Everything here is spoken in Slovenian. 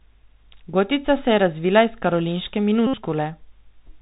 Gotica se je razvila iz karolinške minuskule.